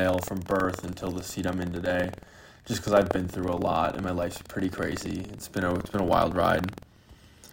from birth until the seat I'm in today, just because I've been through a lot and my life's pretty crazy. It's been a, it's been a wild ride.